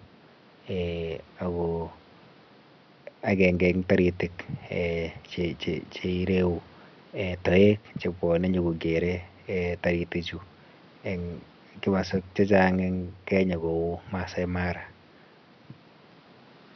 eh ako akenke eng taritik eh cheireu eh toek chebwone nyokokere eh taritichu eng kimaswek chechang eng Kenya kou Maasai Mara.